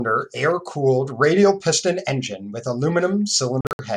air-cooled radial piston engine with aluminum cylinder